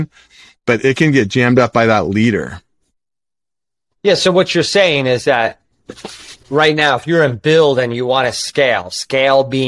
but it can get jammed up by that leader. Yeah. So what you're saying is that right now, if you're in build and you want to scale, scale